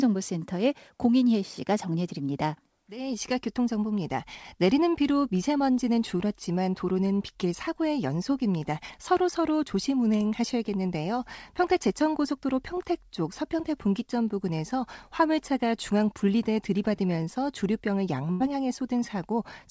교통정보센터의 공인희 씨가 정리해드립니다. 네, 이 시각 교통정보입니다. 내리는 비로 미세먼지는 줄었지만 도로는 빗길 사고의 연속입니다. 서로서로 조심 운행하셔야겠는데요. 평택 제천고속도로 평택 쪽 서평택 분기점 부근에서 화물차가 중앙 분리대 들이받으면서 주류병을 양방향에 쏟은 사고